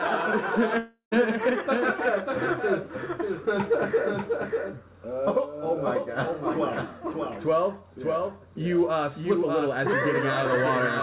oh, oh my god. 12. 12? Yeah you uh, slip a little as you're getting out of the